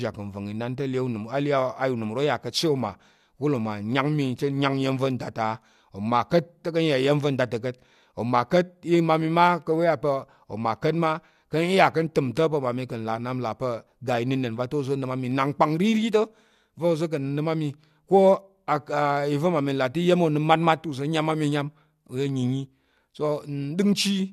ka̱ ava̱ng inan a le anəm, unəm uro ya kat sai oma, ka̱kul oma yang mi ta̱ n yang iya̱m va̱ ka̱ nda ta̱ á oma ka̱t te ka̱ n yà iya̱m va̱ ka̱ nda ta̱ ka̱t, oma ka̱t ma, mmami ka̱ iya ka̱ ntəm nda pa̱ mmami ka̱ nlà nnap pa̱ ga innəna̱n va ta oza̱ mi nna kpang nriri ta̱ va̱ oza̱ ka̱ nnənəm á ko aga i va̱ mmami ka̱ là aga jiwo onəm matmat te uza̱ nyam á mi nyam, so nɗəngchi